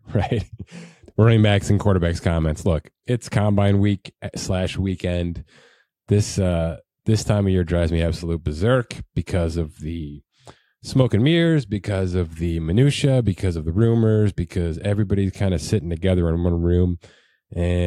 right? Running backs and quarterbacks comments. Look, it's combine week eh, slash weekend. This uh, this time of year drives me absolute berserk because of the smoke and mirrors, because of the minutia, because of the rumors, because everybody's kind of sitting together in one room,